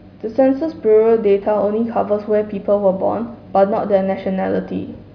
the Census Bureau data only covers where people were born but not their nationality